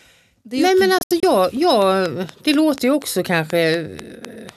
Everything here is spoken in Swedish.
Nej men alltså jag, jag, det låter ju också kanske eh,